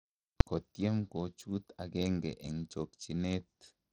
kotyem kochuut agenge eng' chokchinet